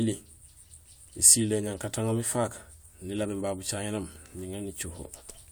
isiil éñankataŋoom ifaak nilabéén babu bucaŋénoom niŋaar nicoho